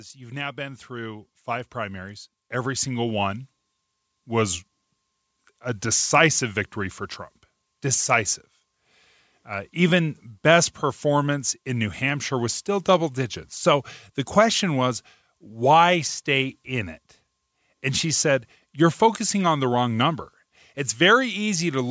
you've now been through five primaries. Every single one was a decisive victory for Trump. Decisive. Uh, even best performance in New Hampshire was still double digits. So the question was, why stay in it? And she said, You're focusing on the wrong number. It's very easy to